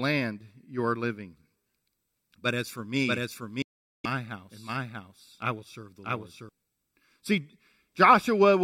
land you are living. But as for me my house, I will serve the Lord. See, Joshua